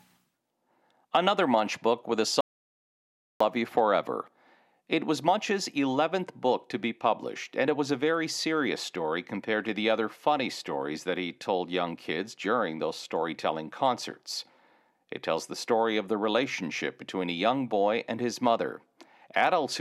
Another Munsch book with a song Love You Forever. It was Munsch's 11th book to be published, and it was a very serious story compared to the other funny stories that he told young kids during those storytelling concerts. It tells the story of the relationship between a young boy and his mother. Adults